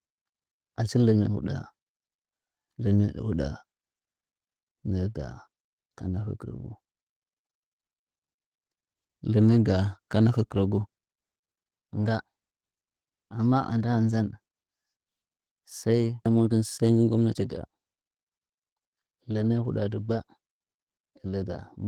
achi lɚnɚ huɗaa lɚnɚ huɗaa nɚɚ gaa ka nafɚ kɨrɚgu lɚnɚ gaa ka nafe kɨrɚgu ngga anima a ndaa nzan sai sai nggɨ gomnati gaa lɚnɚ huɗaa dɨggba ɚlɚ gaa